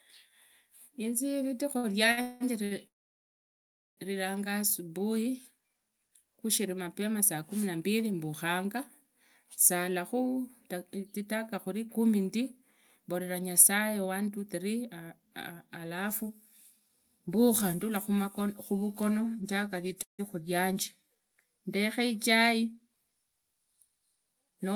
Inzi ridhikhu vianje, vivanga subui gushiri mapema saa kumi mbili mbukhanga salakhu karibu zidakaa kumi ndi mbolamhu nyasaye one, two, three, alafu mbukhu, ndula kuvugono, njaga vidhikhu vianje ndekhe ichai noo,